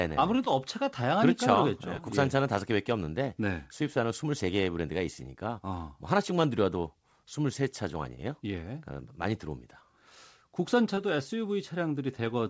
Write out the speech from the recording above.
네네. 아무래도 업체가 다양하니까 그렇죠. 네, 예. 국산차는 다섯 예. 개밖에 없는데 네. 수입차는 23개의 브랜드가 있으니까 어. 뭐 하나씩만 들여도 23차종 아니에요? 예. 그러니까 많이 들어옵니다. 국산차도 SUV 차량들이 대거